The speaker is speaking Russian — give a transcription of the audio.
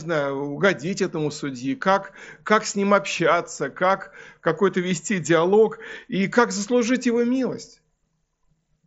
знаю, угодить этому судьи? Как, как с ним общаться? Как какой-то вести диалог? И как заслужить его милость?